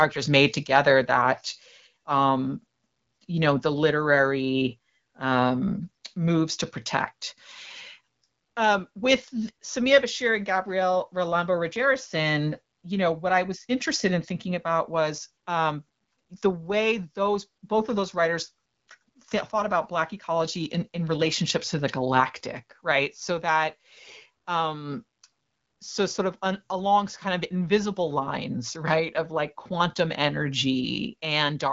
characters made together that um you know the literary um moves to protect um, with Samiya Bashir and Gabrielle Rolando Rogerison, you know, what I was interested in thinking about was um, the way those both of those writers th- thought about Black ecology in, in relationships to the galactic, right? So that, um, so sort of un- along kind of invisible lines, right, of like quantum energy and